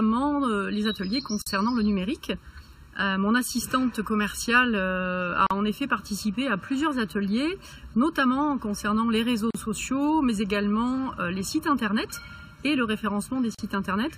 notamment les ateliers concernant le numérique. mon assistante commerciale a en effet participé à plusieurs ateliers, notamment concernant les réseaux sociaux, mais également les sites internet et le référencement des sites internet.